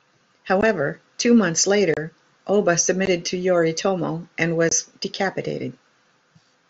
However, two months later, Oba submitted to Yoritomo and was decapitated.